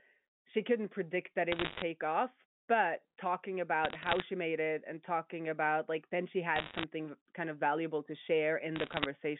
she couldn't predict that it would take off but talking about how she made it and talking about like then she had something kind of valuable to share in the conversation